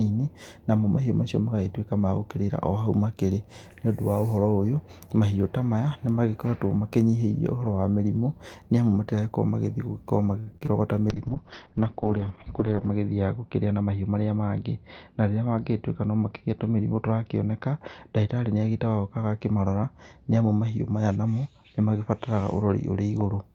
manini, namo mahiu mau magagĩtuĩka magũkĩrira o hau makĩri. Nĩ ũndũ wa ũhoro ũyũ, mahiũ ta maya, nĩ magĩkoretwo makĩnyihĩrio ũhoro wa mĩrimũ nĩ amu matiragĩkorwo magĩthiĩ gũgĩkorwo makĩrogota mĩrimũ nakũũrĩa kũrĩa magĩthiaga gũkĩrĩa na mahiũ marĩa mangĩ. Na rĩrĩa mangĩgĩtuĩka no makĩgĩe tũmĩrimũ tũrakĩoneka ndagĩtarĩ nĩ agĩĩtagwo agoka akamarora, nĩ amu mahiũ maya namo nĩ magĩbataraga ũrori ũrĩ igũrũ.